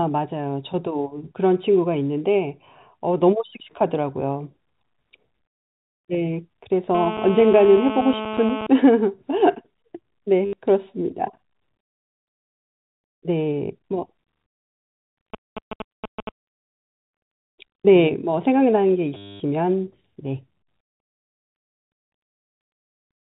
맞아요. 저도 그런 친구가 있는데, 어, 너무 씩씩하더라고요. 네, 그래서 언젠가는 해보고 싶은, 네, 그렇습니다. 네, 뭐, 네, 뭐, 생각나는 게 있으시면, 네.